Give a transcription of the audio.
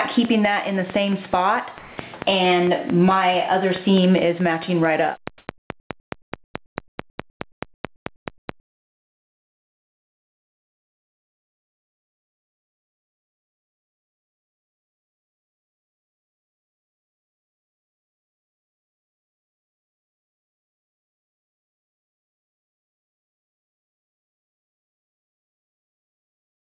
keeping that in the same spot and my other seam is matching right up.